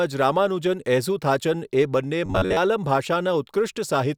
રામાનુજન એઝહુથાચન એ બંને મલયાલમ ભાષાના ઉત્કૃષ્ટ